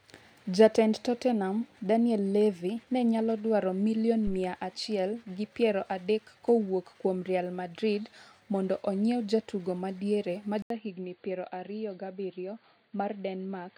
Jatend Tottenham, Daniel Levy ne nyalo dwaro milion miya achiel gi piero adek kowuok kuom Real Madrid mondo onyiew jatugo ma diere ma jahigni pieron ariyo gi abiriyo mar Denmark,